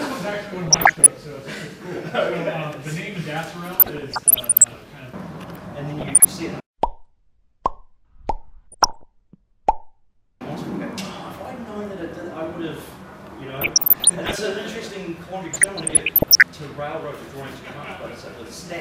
was actually one of my scripts, so, cool. so um, the name of Dasarel is uh, uh, kind of. And then you, you see it. I would have, you know, and that's an interesting quandary because you don't want to get to railroad the drawing too much by